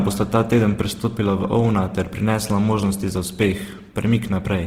bosta ta teden prestopila v Ovna ter prinesla možnosti za uspeh, premik naprej.